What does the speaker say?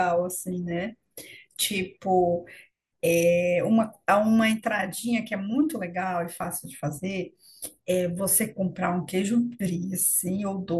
legal, assim, né? Tipo, é, uma, há uma entradinha que é muito legal e fácil de fazer é você comprar um queijo brie, assim, ou dois.